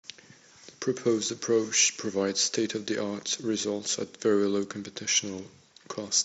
The proposed approach provides state-of-the-art results at very low computational cost.